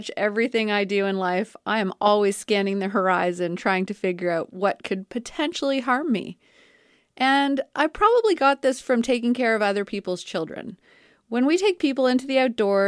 everything I do in life, I am always scanning the horizon trying to figure out what could potentially harm me. And I probably got this from taking care of other people's children. When we take people into the outdoors